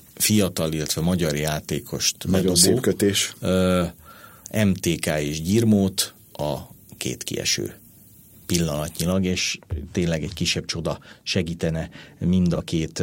fiatal, illetve magyar játékost Nagyon bedobó, szép kötés. Ö, MTK és Gyirmót a két kieső pillanatnyilag, és tényleg egy kisebb csoda segítene mind a két